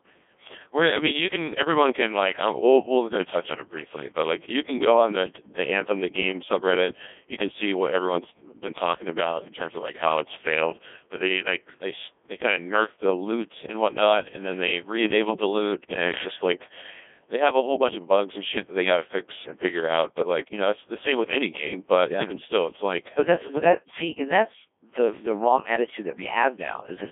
we're. I mean, you can. Everyone can like. i'm we'll we're going to touch on it briefly, but like, you can go on the the Anthem the game subreddit. You can see what everyone's been talking about in terms of like how it's failed. But they like they they kind of nerfed the loot and whatnot, and then they re-enabled the loot, and it's just like they have a whole bunch of bugs and shit that they got to fix and figure out. But like you know, it's the same with any game. But yeah. even still, it's like. But that's but that see, and that's the the wrong attitude that we have now is that